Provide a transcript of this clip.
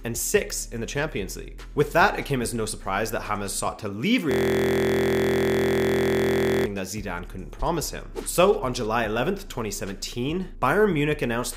and 6 in the Champions League. With that, it came as no surprise that James sought to leave Real that Zidane couldn't promise him. So on July 11th, 2017, Bayern Munich announced